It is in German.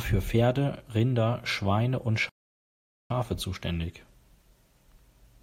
für Pferde, Rinder, Schweine und Schafe zuständig.